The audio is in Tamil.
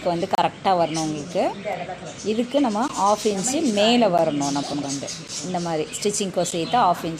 வந்து கரெக்டாக வரணும் உங்களுக்கு இதுக்கு நம்ம ஆஃப் இன்ச்சு மேலே வரணும் நமக்கு வந்து இந்த மாதிரி ஸ்டிச்சிங்க்கோ சேர்த்து ஆஃப் இன்ச்சு